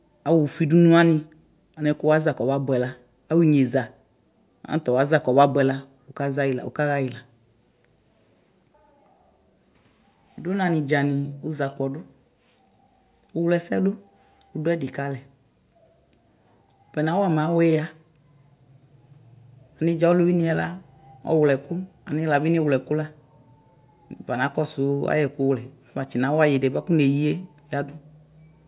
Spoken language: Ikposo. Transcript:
awʋfi dʋnʋ wani anɛku wʋbaza kɔbabʋɛ la awʋ inyeza anʋtɔbaza anidza ɔluwiniɛla ɔwlɛ ɛku aniɣlabiniwlɛ ɛkʋla nifɔ nakɔsu ayɛkʋwlɛ nafɔ nawayi ɛdiɛ bʋakʋ neyie yadʋ.